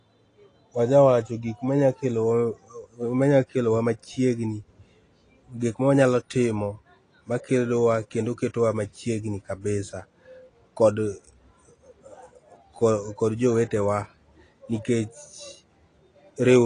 waja wacho gik manyakelo manya kelowa machiegni, gikma wanyalo timo makelo wa kendo ketowa machiegni kabisa kod jowetewa nikech